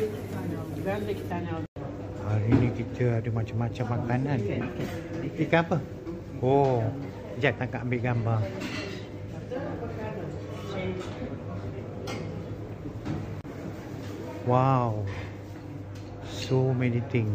hari ni kita ada macam-macam makanan ikan apa oh Jack tak ambil gambar. Wow. So many